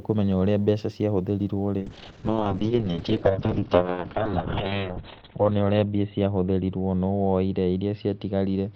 kũmenya ũrĩa mbeca ciahũthĩirwo rĩ no athĩe na etĩe karatathi ta gaka na aheo one ũrĩa mbia ciahũthĩrirwo, nũũ woire ,iria ciatigarire